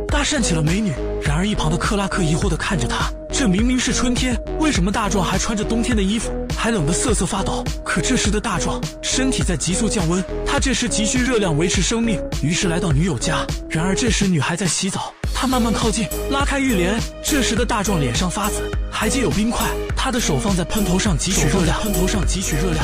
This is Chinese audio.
大讪起了美女。然而一旁的克拉克疑惑的看着他，这明明是春天，为什么大壮还穿着冬天的衣服，还冷得瑟瑟发抖？可这时的大壮身体在急速降温，他这时急需热量维持生命，于是来到女友家。然而这时女孩在洗澡。他慢慢靠近，拉开浴帘。这时的大壮脸上发紫，还接有冰块。他的手放在喷头上汲取热量，